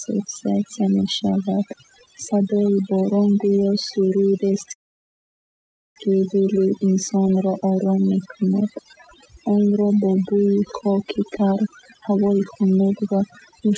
ассоатсия мешавад. Садои борон гӯё сурудест, ки дили инсонро ором мекунад. Онро бо бӯйи хоки тар, ҳавои хунук ва